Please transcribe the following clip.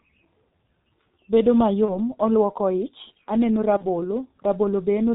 bedo mayom oluoko ich. Aneno rabolo, rabolo be en